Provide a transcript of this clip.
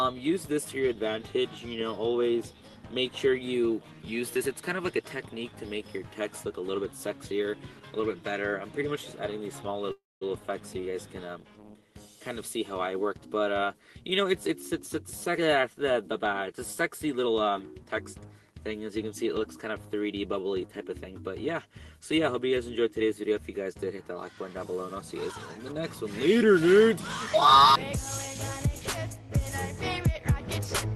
use this to your advantage, you know, always make sure you use this. It's kind of like a technique to make your text look a little bit sexier, a little bit better. I'm pretty much just adding these small little effects so you guys can um, kind of see how I worked. But uh, you know, it's it's it's it's sexy. Uh, it's a sexy little um, text thing. As you can see, it looks kind of 3D bubbly type of thing. But yeah, so yeah, hope you guys enjoyed today's video. If you guys did, hit that like button down below, and I'll see you guys in the next one. Later, dude.